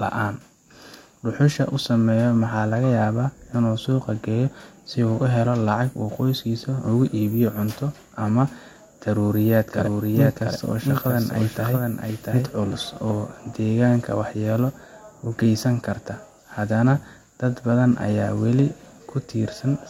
la’aan. Dhuxusha uu sameynayo waxaa laga yaabaa in uu suuqa geeyo si uu u helo lacag uu qoyskiisa ugu iibiyo cunto ama daruuriyaad kale. In kasta oo shaqadani ay tahay mid culus oo deegaanka waxyeello u geysan karta, hadana dad badan ayaa weli ku tiirsan